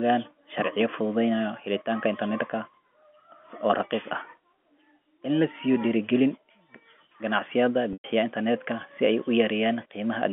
rogaan sharciyo fududeeya helitaanka Internet-ka oo raqiis ah. In la siiyo dhiirrigelin ganacsiyada bixiya Internet-ka si ay u yareeyaan qiimaha